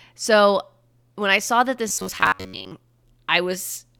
So when I saw that this was happening, I was